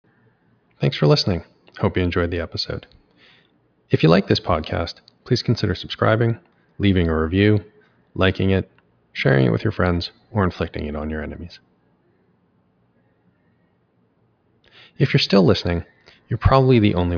Thanks for listening. Hope you enjoyed the episode. If you like this podcast, please consider subscribing, leaving a review, liking it, sharing it with your friends, or inflicting it on your enemies. If you're still listening, you're probably the only